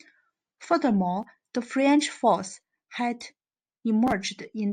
Furthermore, the French force had emerged in